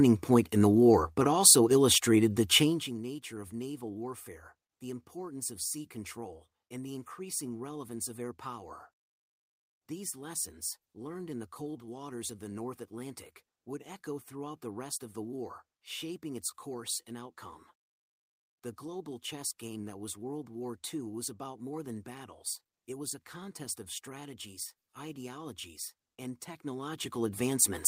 point in the war but also illustrated the changing nature of naval warfare, the importance of sea control, and the increasing relevance of air power. These lessons, learned in the cold waters of the North Atlantic, would echo throughout the rest of the war, shaping its course and outcome. The global chess game that was World War II was about more than battles, it was a contest of strategies, ideologies, and technological advancements.